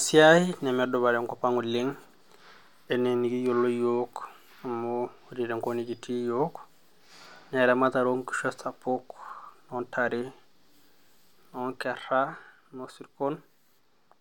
enasiai nemedupa tenkop ang oleng, enaa enikiyiolo iyiok, amu wore tenkop nikitii iyiok naa eramatare oo inkishu esapuk, oontare, onkera, oosirkon ,